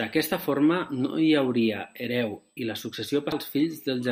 D'aquesta forma, no hi hauria hereu i la successió als fills del